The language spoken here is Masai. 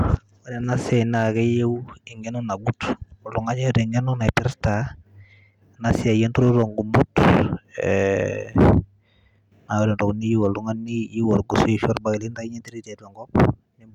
Ore ena siai naake eyeu eng'eno nagut, oltung'ani oota eng'eno naipirta ena siai enturoto o ng'umot naa ore entoki niyeu oltung'ani naa iyeu orgosoi ashu orbae lintaunye enterit tiatua enkop